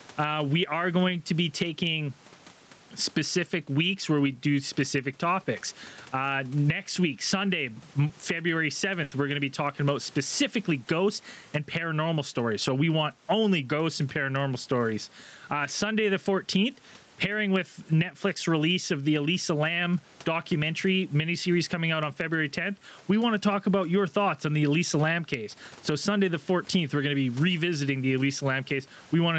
Uh, we are going to be taking specific weeks where we do specific topics. Uh, next week, Sunday, February 7th, we're going to be talking about specifically ghosts and paranormal stories. So we want only ghosts and paranormal stories. Uh, Sunday, the 14th, pairing with Netflix release of the Elisa Lam documentary miniseries coming out on February 10th. We want to talk about your thoughts on the Elisa Lam case. So, Sunday the 14th, we're going to be revisiting the Elisa Lam case. We want to